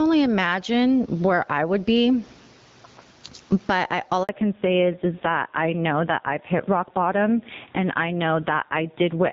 only imagine where I would be but I, all I can say is is that I know that I've hit rock bottom and I know that I did